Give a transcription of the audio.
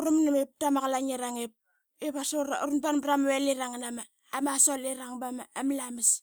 ramnam ip tama qalingirang ip uranban brama oilrang ngan ama asaltlirang bama lamas.